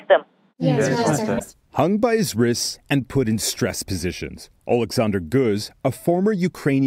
system? Yes, yes hung by his wrists and put in stress positions. Alexander Guz, a former Ukrainian